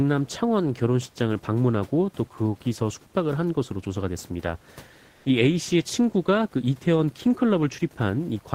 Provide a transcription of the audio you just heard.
경남 창원 결혼식장을 방문하고 또 거기서 숙박을 한 것으로 조사가 됐습니다. 이 A 씨의 친구가 그 이태원 킹클럽을 출입한 이